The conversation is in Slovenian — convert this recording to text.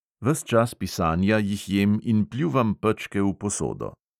Ves čas pisanja jih jem in pljuvam pečke v posodo.